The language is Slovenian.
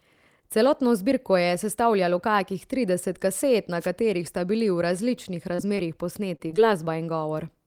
Celotno zbirko je sestavljalo kakih tridesetih kaset, na katerih sta bili v različnih razmerjih posneti glasba in govor.